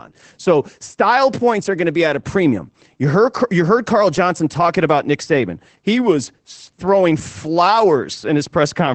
So style points are going to be at a premium. You heard, you heard Carl Johnson talking about Nick Saban. He was throwing flowers in his press